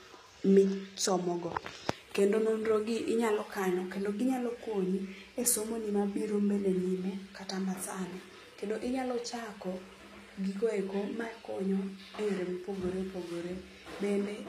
misomogo kendo nonrogi inyalo kano kendo ginyalo konyi e somoni mabiro mbele nyime kata masani. Kendo inyalo chako gigoeko makonyo e yore mopogore opogore. Bende